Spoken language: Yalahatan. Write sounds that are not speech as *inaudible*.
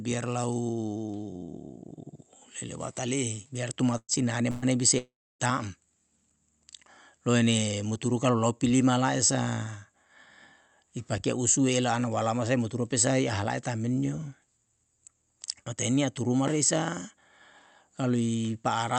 biar lau *hesitation* lelewata le'e biar tumata si nane mane bisa ta'm. loe ne muturu kalu lau pili mala esa i pake usu'e la'ana walama sae muturu pesai ahalae tam menio. mo tenia turu marei sa kalu i pa'arasa